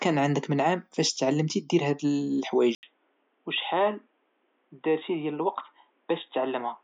كان عندك من عام فاش تعلمتي دير هاد الحوايج، وشحال درتي ديال الوقت باش تتعلمها؟